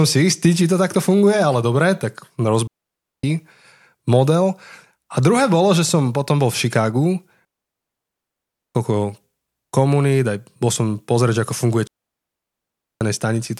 si istý, či to takto funguje, ale dobre, tak rozbehol nejaký model. A druhé bolo, že som potom bol v Chicagu, niekoľko komunít, aj bol som pozrieť, ako funguje, policajnej stanici, to